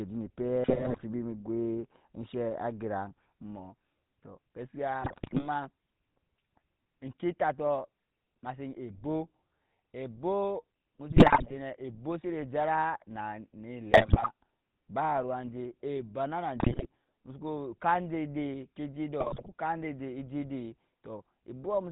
ne epee amfibi ne goi ensheee ageray tɔ gaskiya ema ŋke etatɔ ema si ebo eboo musu ya nje ne ebo su je jara ne dem ba baruwa enje ebana na nje musu ku kan nje edee eje edɔɔ musu ku kan nje edee e je edee tɔ eboɔ musu